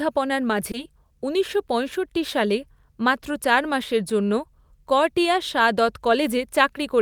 অধ্যাপনার মাঝেই ঊনিশশো পঁয়ষট্টি সালে মাত্র চার মাসের জন্য করটিয়া সা দৎ কলেজে চাকরি